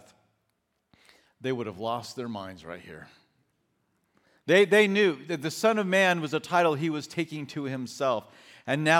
They would have lost their minds right here. They, they knew that the Son of Man was a title he was taking to himself. And now